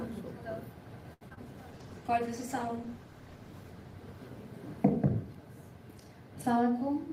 Corta esse som. Fala